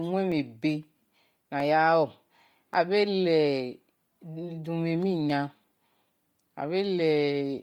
ya lor abhe le